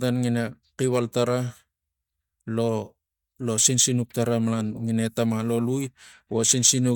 ngina xival tara lo- lo- lo sinsinuk tara malan ngina etama lo lui vo sinsinuk